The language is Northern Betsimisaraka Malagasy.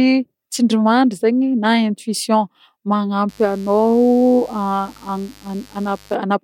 tsindromandry zegny na intuition magnampy anô hana-